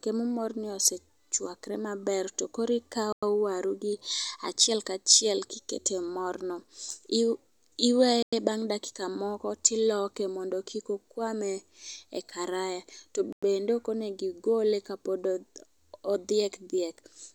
ma mori no osechwakre maber to koro ikawo waru gi achiel kachiel kikete morno. Iwe iweye bang' dakika moko tiloke mondo kik okwam e karaya. To bende ok onegi gole ka pod odhiek dhiek,